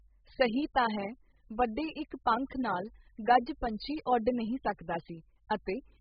ਸਹੀ ਤਾਂ ਹੈ, ਵੱਡੇ ਇੱਕ ਪੰਖ ਨਾਲ ਗੱਜਪੰਛੀ ਓੱਡ ਨਹੀਂ ਸਕਦਾ ਸੀ ਅਤੇ